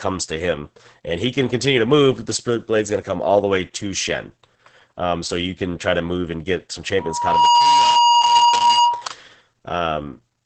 comes to him, and he can continue to move, but the Spirit Blade's going to come all the way to Shen. Um, so you can try to move and get some champions caught in between that to hit them. Um,